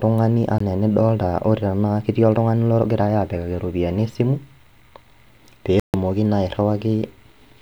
oltung'ani anaa enidolta ore tena ketii oltung'ani logirae apikaki iropiyiani esimu petumoki naa airriwaki